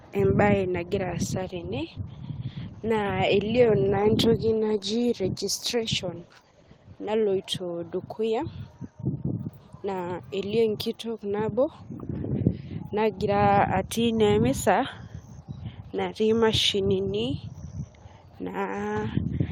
embae nangira asa tene, na elio na entoki najo registration naloito dukuya, na elio enkitok nabo nangira atii na emisa nati imashinini